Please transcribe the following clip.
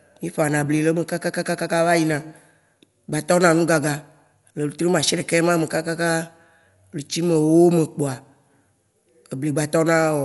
Mi Ĉna bli leme kakakakaka va yina, gba tɔna nu gagã le wétri amashiɖekɛ mame kakaka, wétri mewo me kpoa, ebli gba tɔna